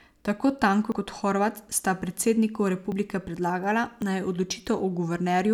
Tako Tanko kot Horvat sta predsedniku republike predlagala, naj odločitev o guvernerju